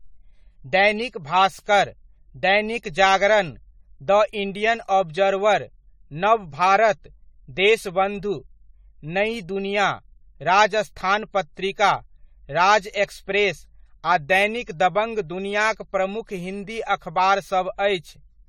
Dainik Bhaskar, Dainik Jagran, the Indian Observer, Nav Bharat, Deshbandhu, Nai Dunia, Rajasthan Patrika, Raj express आ दैनिक दबङ्ग दुनियाक प्रमुख हिन्दी अखबारसब अछि।